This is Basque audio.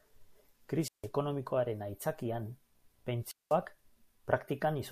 Krisi ekonomikoaren aitzakian pentsioak praktikan